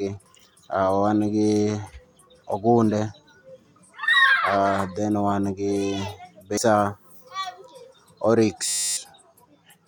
,wan gi ogunde, aah then wan gi peisa oryx.